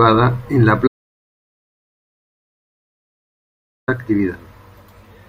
privada, en la actividad.